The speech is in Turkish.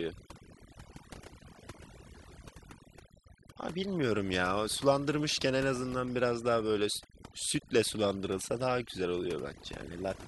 Ha, bilmiyorum ya. O Sulandırmışken en azından biraz daha böyle s- sütle sulandırılsa daha güzel oluyor bence. Yani latte